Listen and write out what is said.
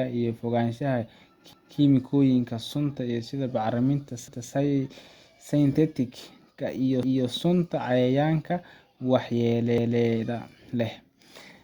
ah iyo ka fogaanshaha kiimikooyinka sunta ah sida bacriminta synthetic-ka iyo sunta cayayaanka ee waxyeelada leh.